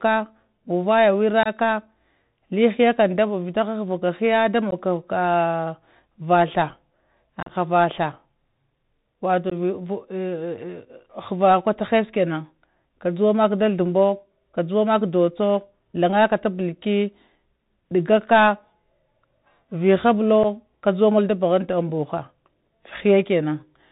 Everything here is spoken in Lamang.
mugka muvaya wira ka li hiyakam vita habavaka hiya da munka vatha, haha vatha wato hava kuta hesse kenan kajuwa maka da thambo kajuwa maka docho langka da'at balki dakka vihablo kajuwamolo da bahanta an buha hiya kenan,